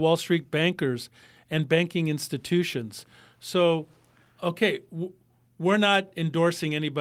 Wall Street bankers and banking institutions. So, okay, we're not endorsing anybody